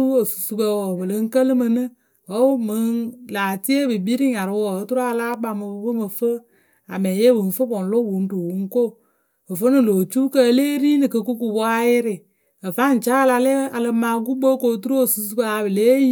osusupǝ wɔɔ pǝ lǝŋ kǝlɨ mǝ nɨ. Wǝ́ mǝŋ laatie pǝ kpii rǝ nyarʊ wǝǝ oturu a láa kpaŋ mǝ pɨ pɨ mǝ fǝ amɛŋye pǝ ŋ fǝ pǝ ŋ lʊ pǝ ŋ ruu pǝ ŋ ko vǝnɨ lô cuukǝ e lée roni kɨ kɨ kɨpŋ a yɩrɩ a faŋ caa a la lɛ a lǝŋ maa gukpǝwe kɨ oturu osusupǝ pǝ ya lée